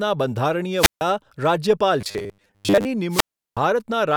બંધારણીય વડા રાજ્યપાલ છે, જેની ભારતના